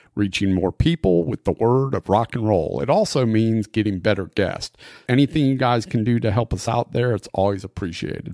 reaching more people with the word of rock and roll. It also means getting better guests. Anything you guys can do to help us out there, it's always appreciated.